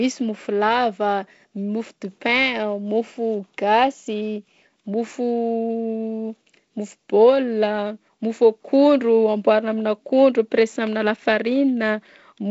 misy mofo lava, misy mofo du pain, mofo gasy, mofo mofo baolina, mofo akondro amboarina amin'akondro ampiraisina aminà lafarinina,